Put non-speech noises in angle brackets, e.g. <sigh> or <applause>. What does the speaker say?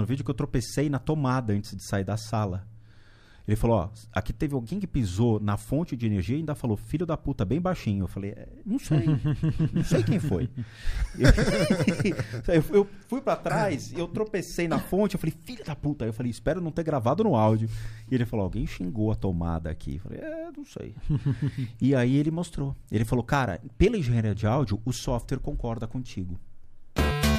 no vídeo, que eu tropecei na tomada antes de sair da sala. Ele falou, ó, aqui teve alguém que pisou na fonte de energia e ainda falou, filho da puta, bem baixinho. Eu falei, é, não sei, não sei quem foi. eu, <laughs> eu fui para trás, eu tropecei na fonte, eu falei, filho da puta. Eu falei, espero não ter gravado no áudio. E ele falou, alguém xingou a tomada aqui. Eu falei, é, não sei. e aí ele mostrou. Ele falou, cara, pela engenharia de áudio, o software concorda contigo.